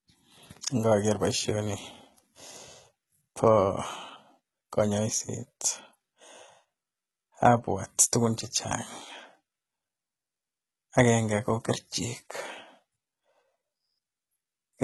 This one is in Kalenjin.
Ngaker boishoni bo konyaiset abwat tukun chechang'. Agenge ko kerichek,